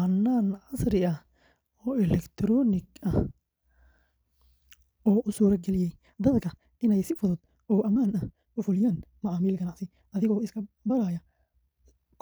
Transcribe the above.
hannaan casri ah oo elektaroonig ah oo u suurageliya dadka inay si fudud oo ammaan ah u fuliyaan macaamil ganacsi adigoo iska baraya